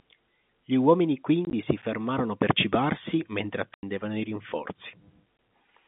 Gli uomini quindi si fermarono per cibarsi mentre attendevano i rinforzi.